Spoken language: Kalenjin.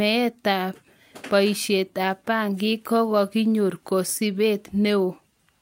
maetan baishet ap bangi ko konyor kasubeet neeo